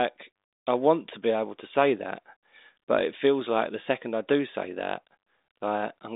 like I want to be able to say that, but it feels like the second I do say that I, I'm going